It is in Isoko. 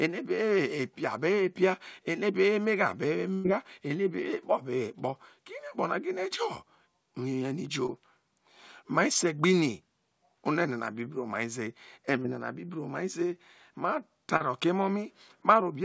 ene be wo̱ epio abe wo epia eno ebe wo emegha abe wo ine gha ozodhe